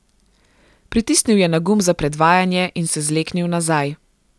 Pritisnil je na gumb za predvajanje in se zleknil nazaj.